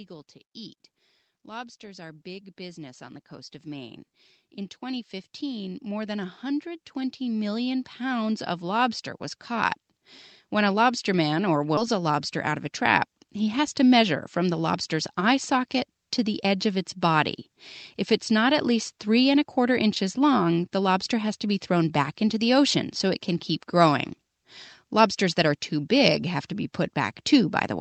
legal to eat. Lobsters are big business on the coast of Maine. In 2015, more than 120 million pounds of lobster was caught. When a lobsterman or woman a lobster out of a trap, he has to measure from the lobster's eye socket to the edge of its body. If it's not at least three and a quarter inches long, the lobster has to be thrown back into the ocean so it can keep growing. Lobsters that are too big have to be put back too, by the